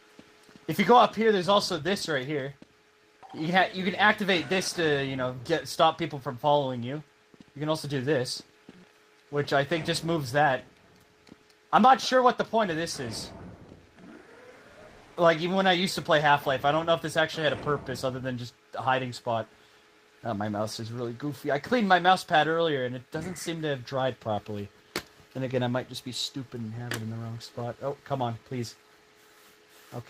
If you go up here, there's also this right here. You can you can activate this to you know get stop people from following you. You can also do this, which I think just moves that. I'm not sure what the point of this is. Like, even when I used to play Half-Life, I don't know if this actually had a purpose other than just a hiding spot. Oh, my mouse is really goofy. I cleaned my mouse pad earlier, and it doesn't seem to have dried properly. Then again, I might just be stupid and have it in the wrong spot. Oh, come on, please. Okay,